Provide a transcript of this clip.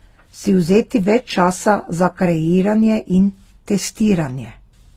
Si vzeti več časa za kreiranje in testiranje?